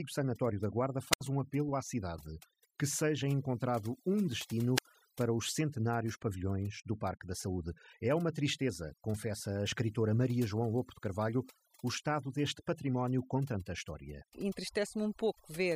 Sanatório da Guarda faz um apelo à cidade que seja encontrado um destino para os centenários pavilhões do Parque da Saúde. É uma tristeza, confessa a escritora Maria João Lopo de Carvalho, o estado deste património com tanta história. Entristece-me um pouco ver